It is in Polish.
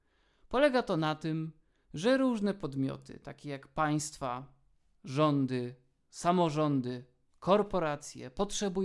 Polega to na tym, że różne podmioty, takie jak państwa, rządy, samorządy, korporacje, potrzebują